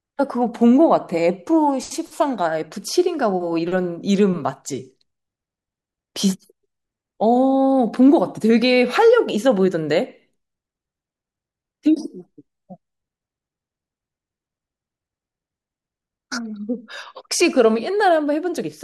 나 그거 본 거 같아. f 1삼인가 F7인가 뭐 이런 이름 맞지? 어, 본 것 같아. 되게 활력 있어 보이던데? 되게- 혹시 그러면 옛날에 한번 해본 적